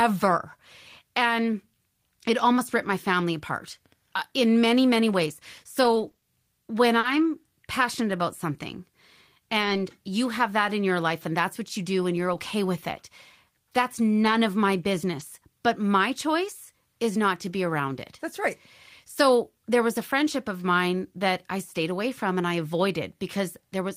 ever. And it almost ripped my family apart uh, in many, many ways. So when I'm passionate about something and you have that in your life and that's what you do and you're okay with it, that's none of my business. But my choice is not to be around it. That's right. So there was a friendship of mine that I stayed away from and I avoided because there was